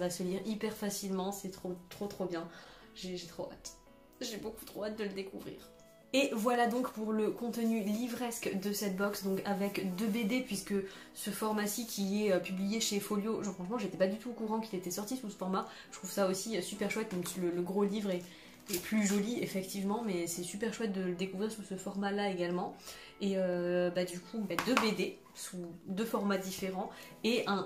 va se lire hyper facilement, c'est trop trop trop bien. J'ai trop hâte. J'ai beaucoup trop hâte de le découvrir. Et voilà donc pour le contenu livresque de cette box, donc avec deux BD, puisque ce format-ci qui est euh, publié chez Folio, genre franchement j'étais pas du tout au courant qu'il était sorti sous ce format, je trouve ça aussi euh, super chouette, donc le, le gros livre est et plus joli effectivement, mais c'est super chouette de le découvrir sous ce format-là également. Et euh, bah, du coup, bah, deux BD sous deux formats différents et un,